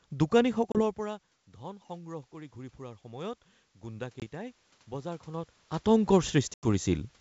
দোকানীসকলৰ পৰা ধন সংগ্ৰহ কৰি ঘূৰি ফুৰাৰ সময়ত গুণ্ডাকেইটাই বজাৰখনত আতংকৰ সৃষ্টি কৰিছিল।